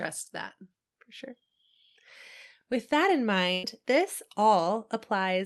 trust that for sure. With that in mind, this all applies